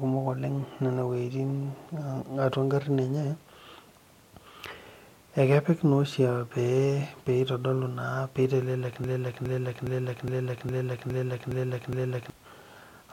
kumok oleng nene wuejitin atua garin enye, ekepik nooshi pee itelelek enye.aa